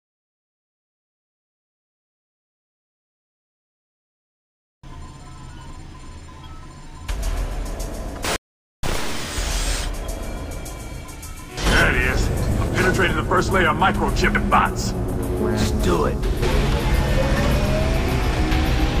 penetrated the first layer of microchip bots. Let's do it.